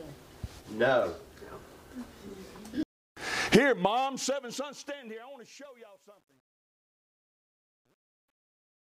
No. Here, mom, seven sons, stand here. I want to show y'all something. These people are coming